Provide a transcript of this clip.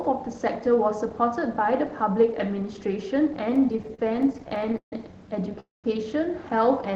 of the sector was supported by the public administration and defence and education health